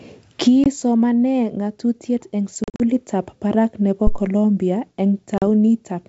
Kii somanee ng'atutiet eng sukulit ab barak nebo Colombia eng taunit ab